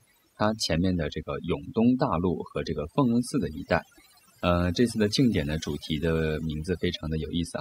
它前面的这个永东大路和这个奉恩寺的一带。呃，这次的庆典呢，主题的名字非常的有意思